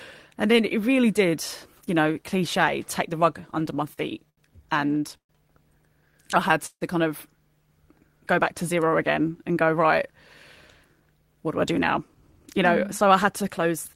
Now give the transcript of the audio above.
And then it really did, you know, cliche, take the rug under my feet, and I had to kind of go back to zero again and go right what do I do now? You know, mm. so I had to close